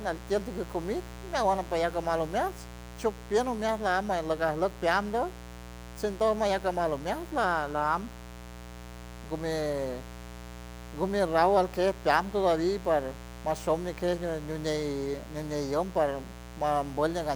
altield diki ri comid meawand najña peland de que alomiats chupiald lumians laam mayar arlok peamdio sundoy mayak lo que alomiat la laam gumi gumi rau alquel peando varij para mashom mi ke ñiuñey ñiuñey ñou parom mar vuold